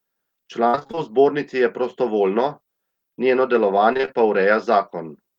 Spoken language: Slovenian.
Članstvo v zbornici je prostovljno, njeno delovanje pa ureja zakon.